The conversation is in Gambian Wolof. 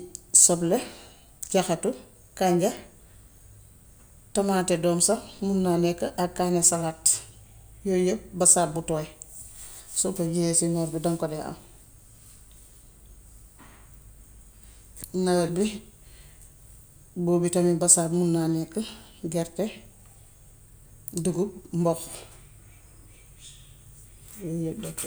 soble, jaxatu, kànja, tomaate doom sax mun naa nekka am kaani salaat. Yooyu yépp, bassab bu tooy. Soo ko jiwee ci noor bi daŋ ko dee am. Nawe bi, boobu tamit basaab mun naa nekk, gerte, dugub, mboq. Yooy yépp dañ